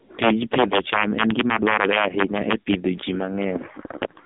Tij pidho cham en gima dwarore ahinya e pidho ji mang'eny